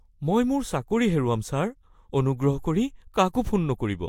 মই মোৰ চাকৰি হেৰুৱাম, ছাৰ। অনুগ্ৰহ কৰি কাকো ফোন নকৰিব (বেংক